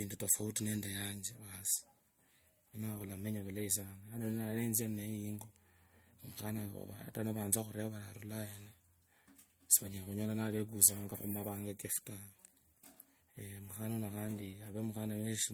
yiti tofauti ninasie. Mukhana winoyo eree nende